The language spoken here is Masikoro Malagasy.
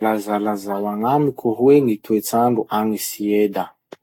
Mba lazalazao agnamiko hoe gny toetsandro agny Sueda?